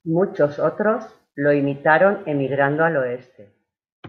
Muchos otros lo imitaron emigrando al oeste.